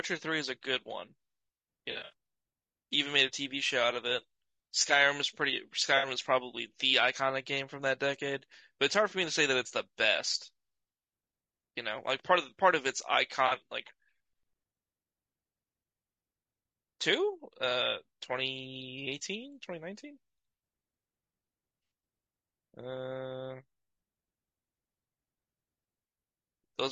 Witcher 3 is a good one, you know. Even made a TV show out of it. Skyrim is pretty Skyrim is probably the iconic game from that decade, but it's hard for me to say that it's the best, you know. Like part of the, part of its icon like 2 uh 2018, 2019, Uh Those